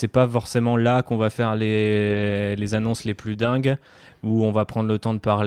pas forcément là qu'on va faire les les annonces les plus dingues où on va prendre le temps de parler